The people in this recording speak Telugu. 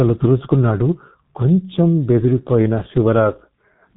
తురుచుకున్నాడు కొంచెం బెదిరిపోయిన శివరాజ్